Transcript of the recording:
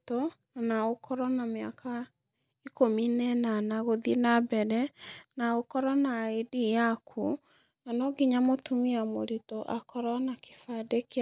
na ũkorwo na mĩaka ikũmi na ĩnana gũthiĩ nambere, na ũkorwo na ID yaku, nanonginya mũtumia mũritũ akorwo na kĩbandĩ kĩa